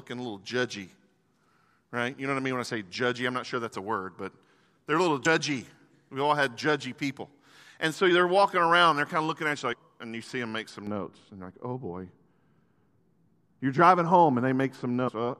looking a little judgy, right? You know what I mean when I say judgy? I'm not sure that's a word, but they're a little judgy we all had judgy people. And so they're walking around, they're kind of looking at you like, and you see them make some notes. And you're like, oh boy. You're driving home and they make some notes. Oh,